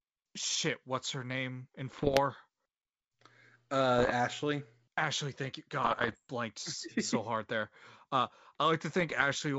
shit what's her name in 4 uh Ashley Ashley thank you god I blanked so hard there uh I like to think Ashley